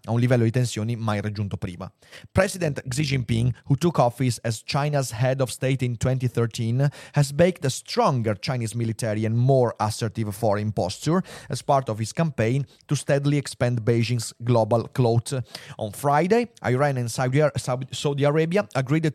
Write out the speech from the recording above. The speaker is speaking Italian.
a un livello di tensioni mai raggiunto prima. President Xi Jinping, who took office as China's head of state in 2013, has baked a stronger Chinese military and more assertive foreign posture as part of his campaign to steadily expand Beijing's global close on Friday. Iran and Saudi Arabia agreed